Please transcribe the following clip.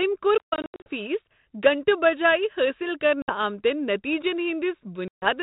تٔمۍ کوٚر پنن فیس گنٹہٕ بجایہ حٲصل کرنہٕ آمتین نتیجن ہٕندس بنیادس